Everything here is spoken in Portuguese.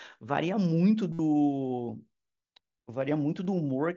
Varia muito do varia muito do humor que